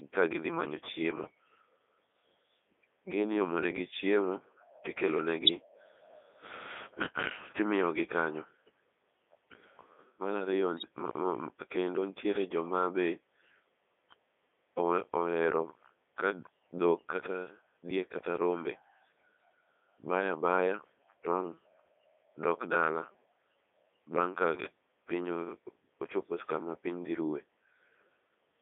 kagithi manyo chiemo, gin iomonegi chiemo tikelonegi timiyogi kanyo, marariyo kendo nitiere joma be ohero ka thok kata diek kata rombe baya baya to ang' dok dala bang ochopo kama piny thirue.